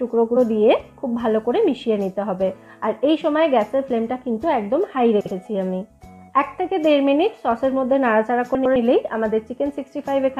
টুকরোগুলো দিয়ে খুব ভালো করে মিশিয়ে নিতে হবে আর এই সময় গ্যাসের ফ্লেমটা কিন্তু একদম হাই রেখেছি আমি এক থেকে দেড় মিনিট সসের মধ্যে নাড়াচাড়া করে নিলেই আমাদের চিকেন সিক্সটি ফাইভ এখানে